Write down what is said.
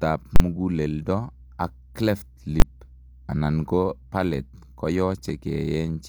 ap muguleldo ak cleft lip alan ko palate koyoche keyeny